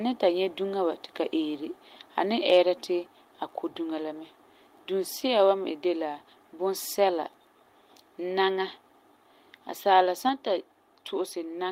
ni ta nyɛ duŋa wa ti ka eeri, a ni ɛɛra ti a ku duŋa la mɛ. Duunsi'a wa me de la bunsɛla, naŋa. Asaala san ta tu'usɛ